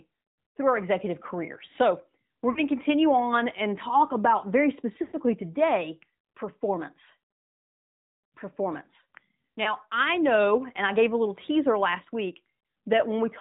through our executive careers. So, we're going to continue on and talk about very specifically today performance. Performance. Now, I know, and I gave a little teaser last week, that when we